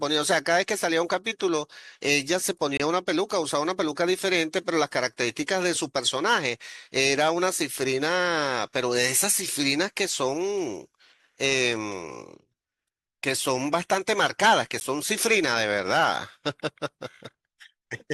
ponía. O sea, cada vez que salía un capítulo, ella se ponía una peluca, usaba una peluca diferente, pero las características de su personaje era una cifrina, pero de esas cifrinas que son, em, que son bastante marcadas, que son cifrinas de verdad.